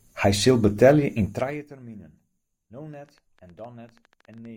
Hy sil betelje yn trije terminen: no net en dan net en nea